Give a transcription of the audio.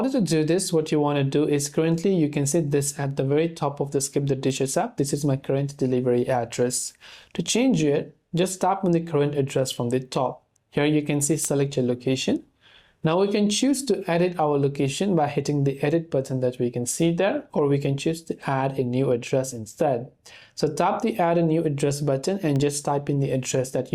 to do this, what you want to do is currently you can see this at the very top of the Skip the Dishes app. This is my current delivery address. To change it, just tap on the current address from the top. Here you can see select your location. Now we can choose to edit our location by hitting the edit button that we can see there or we can choose to add a new address instead. So tap the add a new address button and just type in the address that